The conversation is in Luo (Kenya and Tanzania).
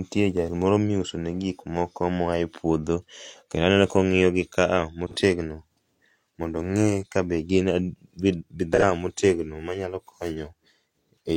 nitie jal moro miuso ne gik moko moae puodho kendo aneno ka ongiyo gi kaka motegno mondo onge kabe gin bidhaa motegno manyalo konyo e